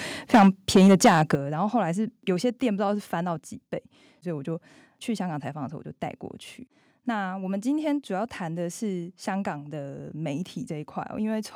非常便宜的价格，然后后来是有些店不知道是翻到几倍，所以我就去香港采访的时候我就带过去。那我们今天主要谈的是香港的媒体这一块，因为从